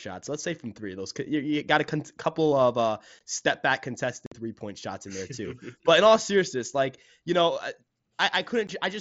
shots. Let's say from three, those you, you got a con- couple of uh, step back contested three point shots in there too. but in all seriousness, like you know, I, I couldn't. I just